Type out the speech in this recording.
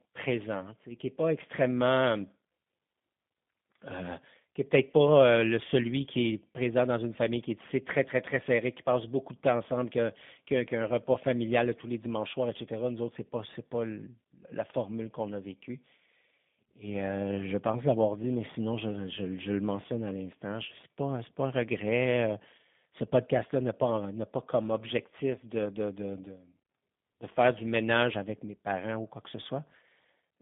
présent, qui n'est pas extrêmement... qui est peut-être pas le celui qui est présent dans une famille qui est très, très, très serrée, qui passe beaucoup de temps ensemble, qui a un repas familial tous les dimanches soirs, etc. Nous autres, ce n'est pas la formule qu'on a vécue. Et euh, je pense l'avoir dit, mais sinon, je, le mentionne à l'instant. Ce n'est pas, un regret. Euh, ce podcast-là n'a pas, comme objectif de, faire du ménage avec mes parents ou quoi que ce soit.